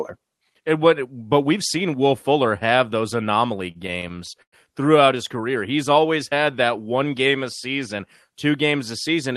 Fuller. It would, but we've seen Will Fuller have those anomaly games throughout his career. He's always had that one game a season, two games a season,